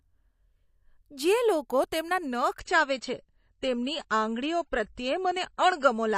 જે લોકો તેમના નખ ચાવે છે તેમની આંગળીઓ પ્રત્યે મને અણગમો